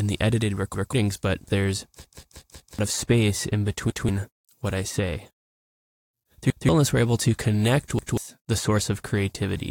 the edited recordings, but there's a lot of space in between what I say. Through stillness, we're able to connect with the source of creativity